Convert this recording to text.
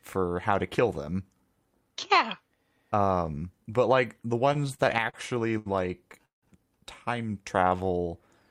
for how to kill them. Yeah. Um, but like the ones that actually like time travel